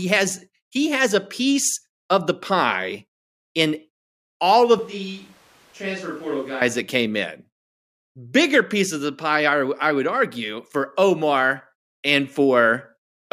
has he has a piece of the pie in all of the transfer portal guys that came in. Bigger pieces of the pie, I, I would argue, for Omar and for